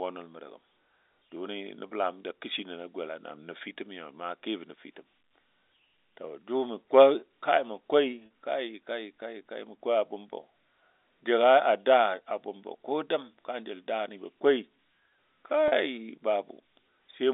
nəl məndi gəm jʊni nəblan ja kəshi nən a golai naa nəfitəm amma kebɔ nəfitəm. To jʊ mə ko kai mə koi kai kai kai kai mə koi a bʊmbɔ, jəga a daa a bʊmbo ko dəm kanjəl daa ni bə koi kai babu sai